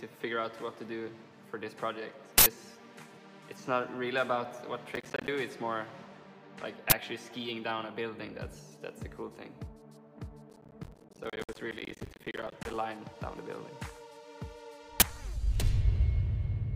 figure out what to do for this project, because it's not really about what tricks I do; it's more like actually skiing down a building. That's that's the cool thing so it was really easy to figure out the line down the building.